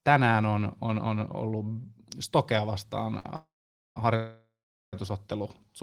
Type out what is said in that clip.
tänään on, on, on ollut Stokea vastaan harjoitusottelu